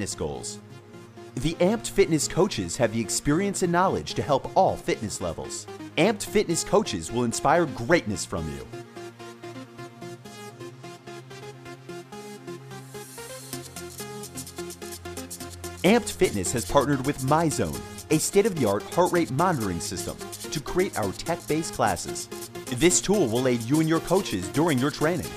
goals. The Amped Fitness coaches have the experience and knowledge to help all fitness levels. Amped Fitness coaches will inspire greatness from you. Amped Fitness has partnered with MyZone a state-of-the-art heart rate monitoring system to create our tech-based classes. This tool will aid you and your coaches during your training.